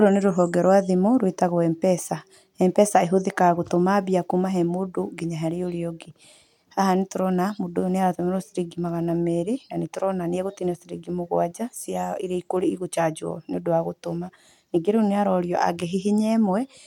nĩ rũhonge rwa thimũ rwĩtagwo M-Pesa, M-Pesa ĩhũthĩkaga gũtũma mbia kuma he mũndũ nginya harĩ ũrĩa ũngĩ, haha nĩ tũrona, mũndũ ũyũ nĩ aratũmĩrwo ciringi magana merĩ, na nĩ tũrona nĩ egũtinio ciringi mũgwanja, cia iria igũcanjwo nĩũndũ wa gũtũma. Ningĩ rĩu nĩ arorio, angĩhihinya ĩmwe,